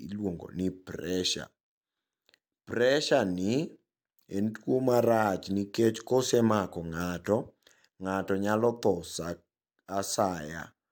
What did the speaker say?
iluongo ni pressure ,pressure ni en tuo marach nikech kose mako ng'ato, ng'ato nyalo tho sa asaya